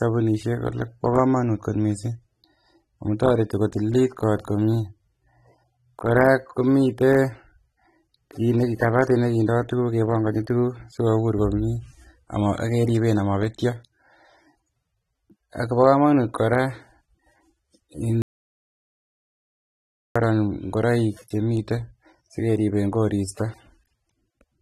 sobunisiek kole bo komonut kot missing amun toreti kotililit kot komie kora komiten kit kabatit nekindoo tuguk kebongonchin tuguk sikobur komie amo ak keriben amobetyo ak bo komonut kora in chekoron ngoroik chemiten sikeriben koristo